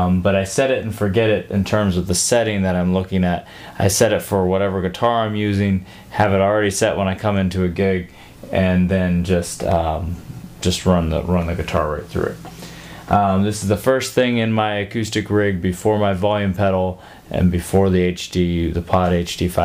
but I set it and forget it in terms of the setting that I'm looking at. I set it for whatever guitar I'm using, have it already set when I come into a gig, and then just um, just run the run the guitar right through it. Um, this is the first thing in my acoustic rig before my volume pedal and before the HD, the Pod HD